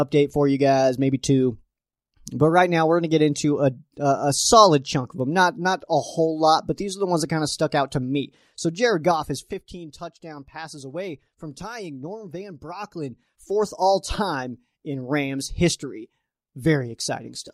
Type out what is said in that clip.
update for you guys, maybe two, but right now, we're going to get into a, a solid chunk of them. Not not a whole lot, but these are the ones that kind of stuck out to me. So Jared Goff is 15 touchdown passes away from tying Norm Van Brocklin fourth all time in Rams history. Very exciting stuff.